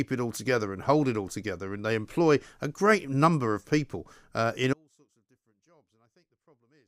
it all together and hold it all together. And they employ a great number of people uh, in